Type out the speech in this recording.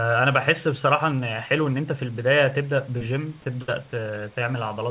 آه، انا بحس بصراحه ان حلو ان انت في البدايه تبدا بجيم تبدا ت- تعمل عضلات